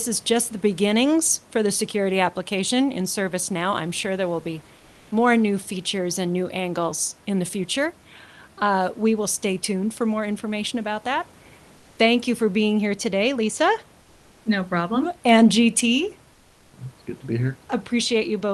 is just the beginnings for the security application in ServiceNow. I'm sure there will be more new features and new angles in the future. Uh, we will stay tuned for more information about that. Thank you for being here today, Lisa. No problem. And GT. It's good to be here. Appreciate you both